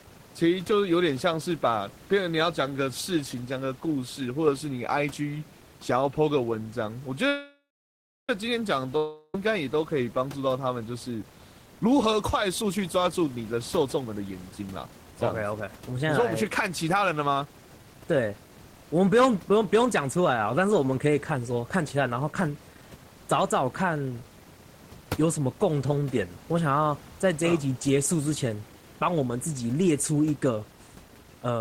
其实就是有点像是把别人你要讲个事情，讲个故事，或者是你 IG 想要 po 个文章，我觉得今天讲的东应该也都可以帮助到他们，就是如何快速去抓住你的受众们的眼睛啦。O K O K，我们现在你说我们去看其他人的吗？对，我们不用不用不用讲出来啊，但是我们可以看说看其他，然后看找找看有什么共通点。我想要在这一集结束之前，帮我们自己列出一个